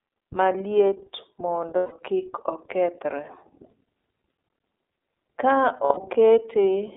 maliet mondo kik okethre. Ka okete